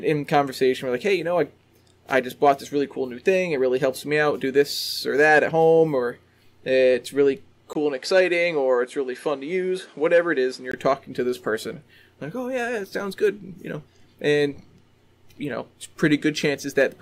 in conversation, we're like, hey, you know, I, I just bought this really cool new thing. It really helps me out. Do this or that at home, or it's really cool and exciting, or it's really fun to use, whatever it is. And you're talking to this person, like, oh, yeah, it sounds good, you know. And, you know, it's pretty good chances that the